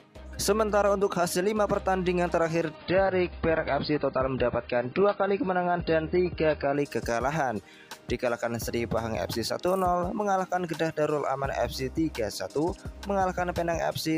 Sementara untuk hasil 5 pertandingan terakhir dari Perak FC total mendapatkan 2 kali kemenangan dan 3 kali kekalahan dikalahkan Sri Pahang FC 1-0, mengalahkan Kedah Darul Aman FC 3-1, mengalahkan Penang FC